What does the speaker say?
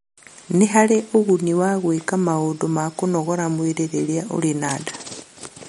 Nĩ harĩ ũguni wa gwĩka maũndũ ma kũnogora mwĩrĩ rĩrĩa ũrĩ na nda.